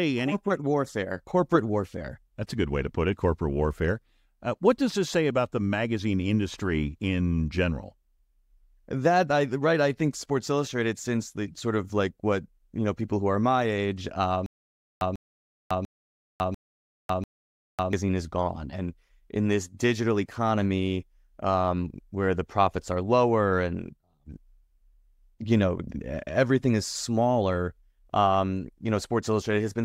say any corporate warfare? Corporate warfare. That's a good way to put it. Corporate warfare. Uh, what does this say about the magazine industry in general? That I right, I think Sports Illustrated, since the sort of like what you know people who are my age, um, magazine is gone, and in this digital economy um, where the profits are lower and you know everything is smaller, um, you know, Sports Illustrated has been